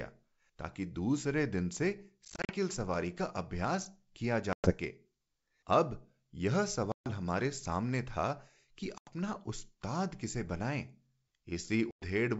ताकि दूसरे दिन से साइकिल सवारी का अभ्यास किया जा सके अब यह सवाल हमारे सामने था कि अपना उस्ताद किसे बनाएं? इसी उधेड़